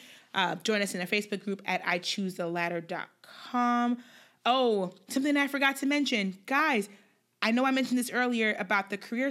uh, join us in a Facebook group at ichoosetheladder.com. Oh, something I forgot to mention. Guys, I know I mentioned this earlier about the Career